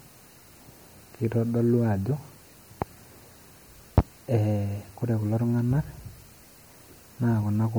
adolta ajo e ore kulo tung'anak na kuna